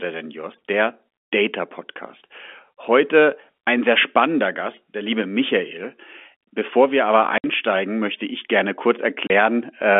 Than Yours, der Data Podcast. Heute ein sehr spannender Gast, der liebe Michael. Bevor wir aber einsteigen, möchte ich gerne kurz erklären,